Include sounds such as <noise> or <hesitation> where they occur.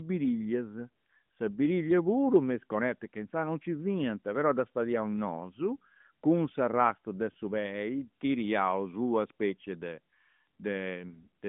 birillias, sa birillia puru me is cunetas che inzaras non nci fiant, però ddas fadiaus nosu, cun s'arastu de su pei tiriaus una specie de <hesitation> de de